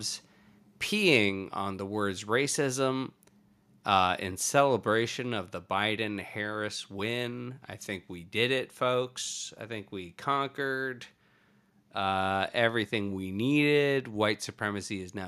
peeing on the words racism uh, in celebration of the Biden Harris win. I think we did it, folks. I think we conquered. Uh, everything we needed. White supremacy is now